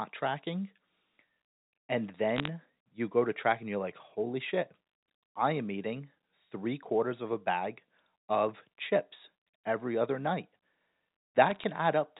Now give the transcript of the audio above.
tracking. And then you go to track and you're like, holy shit, I am eating three quarters of a bag of chips every other night. That can add up